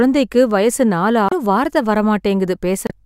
குழந்தைக்கு வயசு நாலு இன்னும் வார்த்தை வர மாட்டேங்குது பேசறப்ப.